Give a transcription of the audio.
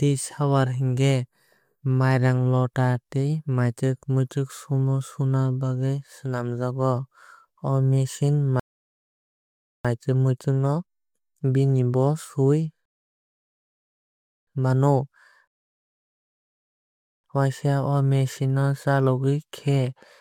Dishwasher hinkhe mairang luta tei maitwk muitwk suna bagwui swlamjago. O machine maitwk muitwk no bini bo no sui mano. Waisa o machine o chalwk khe